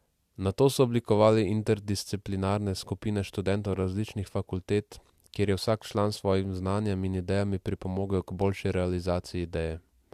Nato so oblikovali interdisciplinarne skupine študentov različnih fakultet, kjer je vsak član s svojim znanjem in idejami pripomogel k boljši realizaciji ideje.